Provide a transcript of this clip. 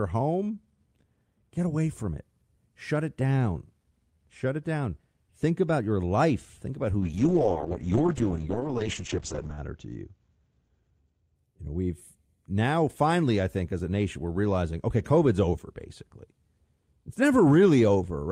home, get away from it. Shut it down. Shut it down. Think about your life. Think about who you are, what you're doing, your relationships that matter to you. You know, we've now finally, I think as a nation, we're realizing, okay, COVID's over basically. It's never really over, right?